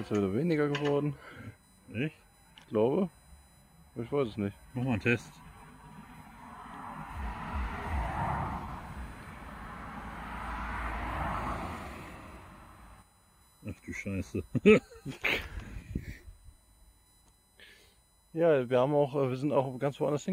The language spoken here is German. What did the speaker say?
Ist er wieder weniger geworden? Echt? Ich glaube. Ich weiß es nicht. Mach mal einen Test. Ach du Scheiße. ja, wir haben auch, äh, wir sind auch ganz woanders